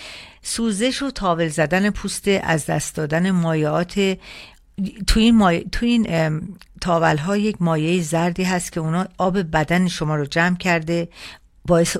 سوزش و تاول زدن پوست از دست دادن مایعات تو این, تو این تاول ها یک مایه زردی هست که اونا آب بدن شما رو جمع کرده باعث